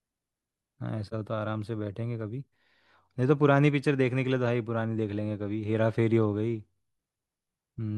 हाँ ऐसा तो आराम से बैठेंगे कभी नहीं तो पुरानी पिक्चर देखने के लिए तो भाई पुरानी देख लेंगे कभी हेरा फेरी हो गई हम्म